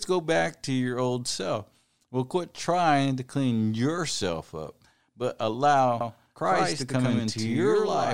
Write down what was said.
go back to your old self. Well, quit trying to clean yourself up, but allow Christ to come into your life